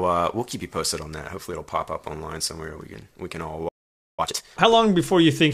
uh, we'll keep you posted on that. Hopefully, it'll pop up online somewhere. We can we can all watch it. How long before you think